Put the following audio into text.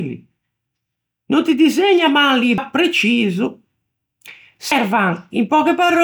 no ti disegni à man libera, ma preciso. Servan, in pöche paròlle,